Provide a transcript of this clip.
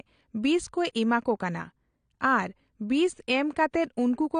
ᱵᱤᱥ ᱠᱚ ᱮᱢᱟ ᱠᱩ ᱠᱟᱱᱟ ᱾ ᱟᱨ ᱵᱤᱥ ᱮᱢ ᱠᱟᱛᱮᱫ ᱩᱱᱠᱩ ᱠᱚ